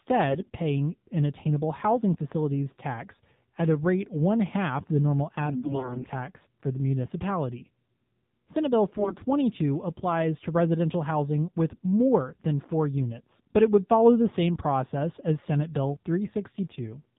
instead, paying an attainable housing facilities tax at a rate one half the normal ad valorem tax for the municipality. Senate Bill 422 applies to residential housing with more than four units, but it would follow the same process as Senate Bill 362